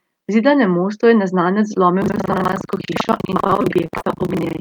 V Zidanem Mostu je neznanec vlomil v stanovanjsko hišo in dva objekta ob njej.